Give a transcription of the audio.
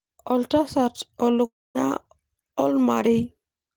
Oltasat olukunya olamarei.